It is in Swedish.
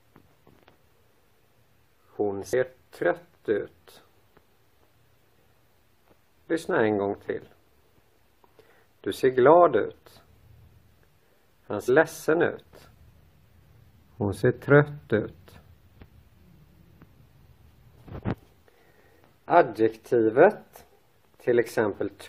Hon ser trött ut. Lyssna en gång till. Du ser glad ut. Han ser ledsen ut. Hon ser trött ut. Adjektivet, till exempel